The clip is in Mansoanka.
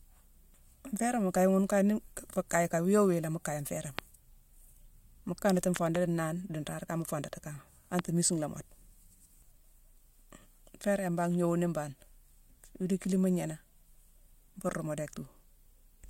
An fééra kaye, ghune kaye-ni-nfu kaye kan, wii yo wii la mu kaye an féérama. Mu kandati nfuundu di nnaane, di nraare kama mu fontatu kan antere mise nlhaa moode. Féérangh mbangh ngnowu ni mbane: wiilikilima mu gnééné, nfu ruumu déck tuu.